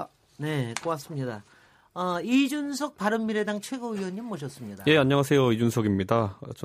네, 고맙습니다. 어, 이준석 바른미래당 최고위원님 모셨습니다. 예, 안녕하세요. 이준석입니다. 전